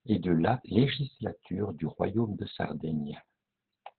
et de la législatures du royaume de Sardaigne.